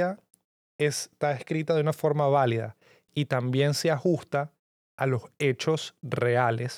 está escrita de una forma válida y también se ajusta a los hechos reales,